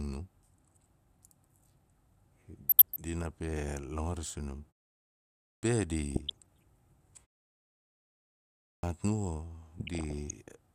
nu. Dina pe iangar sunum, be di maat nu o di,